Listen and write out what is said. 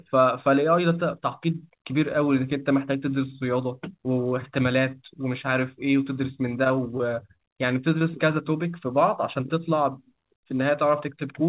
ف... فالاي اي ده ت- تعقيد كبير قوي انك انت محتاج تدرس رياضه واحتمالات ومش عارف ايه وتدرس من ده و... يعني بتدرس كذا توبيك في بعض عشان تطلع في النهايه تعرف تكتب